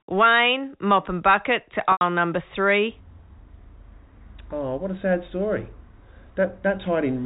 Wayne, mop and bucket to aisle number three. Oh, what a sad story. That that tied in